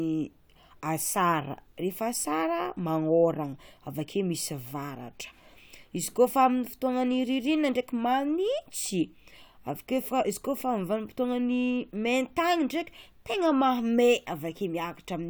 asara, rehefa asara magnôrana avakeo misy varatra, izy kôfa amin'ny fotoanan'ny rirignigna ndraiky magnintsy avakeo fa izy kôfa vanim-potoanan'ny main-tany ndraiky tegna mahamey avakeo miakatra